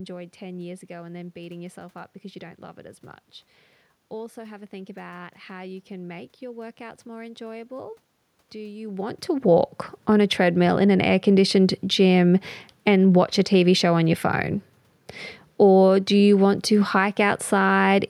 enjoyed 10 years ago and then beating yourself up because you don't love it as much. Also, have a think about how you can make your workouts more enjoyable. Do you want to walk on a treadmill in an air conditioned gym and watch a TV show on your phone? Or do you want to hike outside